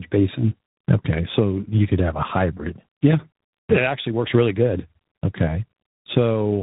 edge basin okay so you could have a hybrid yeah it actually works really good okay so